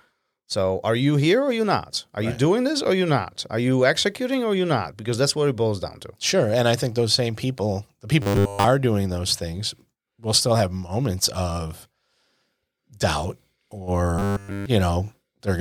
So are you here or you not? Are right. you doing this or you not? Are you executing or you not? Because that's what it boils down to. Sure. And I think those same people, the people who are doing those things, will still have moments of doubt or, mm-hmm. you know, they're